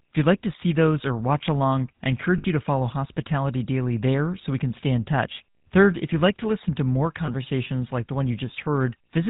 if you'd like to see those or watch along, I encourage you to follow Hospitality Daily there so we can stay in touch. Third, if you'd like to listen to more conversations like the one you just heard, visit